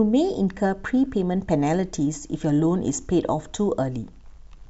may incur prepayment penalties if your loan is paid off too early